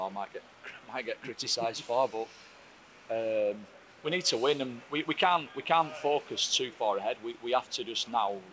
I might get might get criticised for, but um, we need to win and we, we can't we can't focus too far ahead. We we have to just now